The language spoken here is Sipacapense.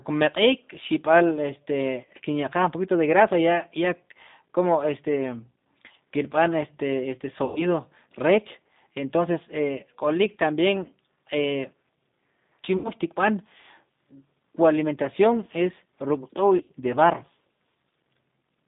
kmeq'iik xib'al kin ya'qaaj un pokito de grasa ya komo este kirb'an este sonido rech entonces k'olik también e chemo xtkb'an wu alimentación ruk't'u'y de barro.